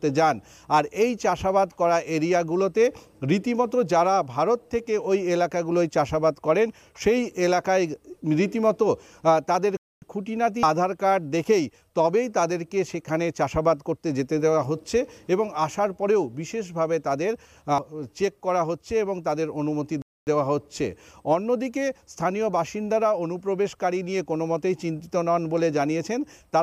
যান আর এই চাষাবাদ করা এরিয়াগুলোতে রীতিমতো যারা ভারত থেকে ওই এলাকাগুলোয় চাষাবাদ করেন সেই এলাকায় রীতিমতো তাদের খুঁটিনাটি আধার কার্ড দেখেই তবেই তাদেরকে সেখানে চাষাবাদ করতে যেতে দেওয়া হচ্ছে এবং আসার পরেও বিশেষভাবে তাদের চেক করা হচ্ছে এবং তাদের অনুমতি দেওয়া হচ্ছে অন্যদিকে স্থানীয় বাসিন্দারা অনুপ্রবেশকারী নিয়ে কোনো মতেই চিন্তিত নন বলে জানিয়েছেন তারা